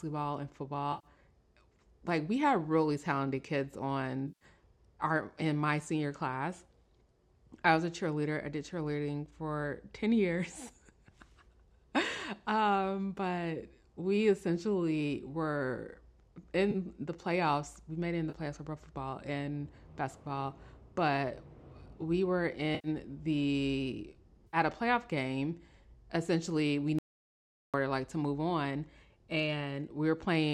basketball and football. Like we had really talented kids on our in my senior class. I was a cheerleader. I did cheerleading for 10 years. um, but we essentially were in the playoffs. We made it in the playoffs for both football and basketball, but we were in the at a playoff game. Essentially, we order like to move on, and we were playing